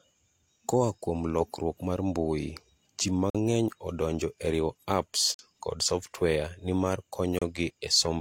Koa kuom luorruok mar mbui, ji mang'eny odonjo e riwo apps kod software nmar konyo gi e